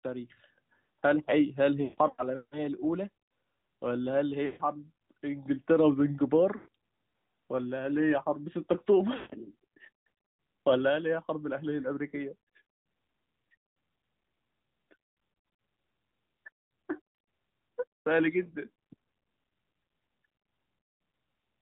التاريخ هل هي هل هي الحرب العالميه الاولى ولا هل هي حرب انجلترا وزنجبار ولا هل هي حرب 6 اكتوبر ولا هل هي حرب الاهليه الامريكيه سهل جدا